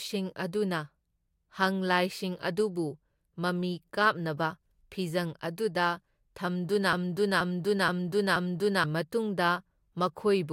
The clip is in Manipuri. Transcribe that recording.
ꯑꯗꯨꯅ ꯍꯪꯂꯥꯏꯁꯤꯡ ꯑꯗꯨꯕꯨ ꯃꯃꯤ ꯀꯥꯞꯅꯕ ꯐꯤꯖꯪ ꯑꯗꯨꯗ ꯊꯝꯗꯨꯅ ꯃꯇꯨꯡꯗ ꯃꯈꯣꯏꯕꯨ